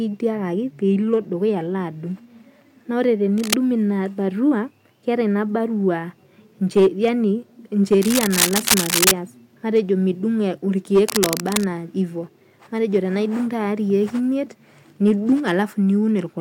nekitiakaki pee ilo dukuya alo adung', naa ore tenitum ina barua, keata in barua incheria naa lasima piias, matejo midung' ilkeek lobaa anaa ivo, matejo tanaa idung' taata ilkeek imiet, nidung' alafu niun